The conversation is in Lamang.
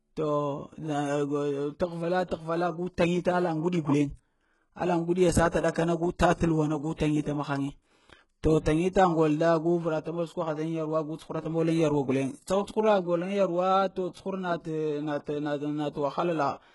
to na t'hva to-t’ hvalo gu ta ŋita alla uŋguɗi guleŋ. Ala uŋguɗi sata ɗakana na gu ta t'luwa na, gu taŋita ma haŋge, to taŋita ŋgol na gu vrata mol skwaha daŋ yarwa, gu cuhurata mol ŋ yarwa guleŋ tsa wa cuhura gol ŋ yarwa to cuhura na t'-nat’ na t’ t’ whala lo,